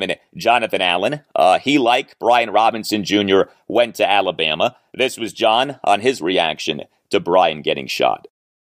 Jonathan Allen. Uh, he, like Brian Robinson Jr., went to Alabama. This was John on his reaction to Brian getting shot.